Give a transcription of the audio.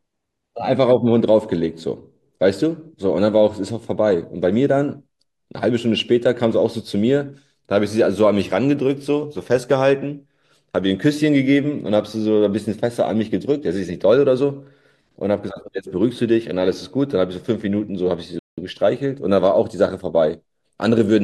Einfach auf den Hund draufgelegt, so. Weißt du? So, und dann war auch, ist auch vorbei. Und bei mir dann, eine halbe Stunde später, kam sie auch so zu mir. Da habe ich sie also so an mich rangedrückt, so, so festgehalten, habe ihr ein Küsschen gegeben und habe sie so ein bisschen fester an mich gedrückt. Also ist nicht doll oder so. Und habe gesagt, jetzt beruhigst du dich und alles ist gut. Dann habe ich so fünf Minuten so, habe ich sie so gestreichelt und dann war auch die Sache vorbei. Andere würden